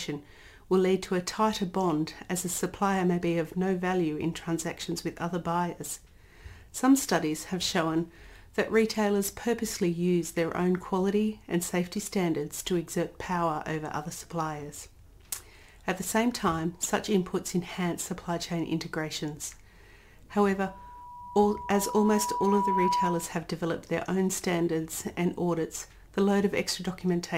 will lead to a tighter bond as the supplier may be of no value in transactions with other buyers. Some studies have shown that retailers purposely use their own quality and safety standards to exert power over other suppliers. At the same time, such inputs enhance supply chain integrations. However, all, as almost all of the retailers have developed their own standards and audits, the load of extra documentation